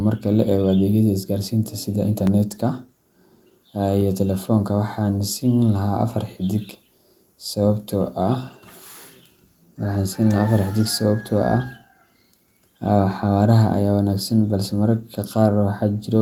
Marka la eego adeegyada isgaarsiinta sida internet iyo taleefoonka, waxaan siin lahaa afar xiddig sababtoo ah xawaaraha ayaa wanaagsan balse mararka qaar waxaa jira